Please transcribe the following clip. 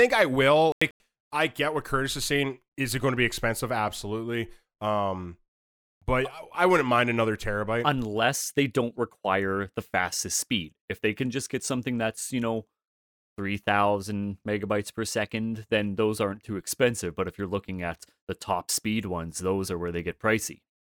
think I will. I get what Curtis is saying. Is it going to be expensive? Absolutely. Um, but I wouldn't mind another terabyte unless they don't require the fastest speed. If they can just get something that's you know three thousand megabytes per second, then those aren't too expensive. But if you're looking at the top speed ones, those are where they get pricey,